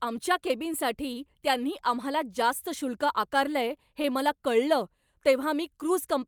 आमच्या केबिनसाठी त्यांनी आम्हाला जास्त शुल्क आकारलंय हे मला कळलं तेव्हा मी क्रूझ